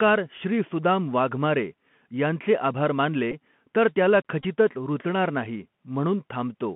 श्री सुदाम वाघमारे यांचे आभार मानले तर त्याला खचितच रुचणार नाही म्हणून थांबतो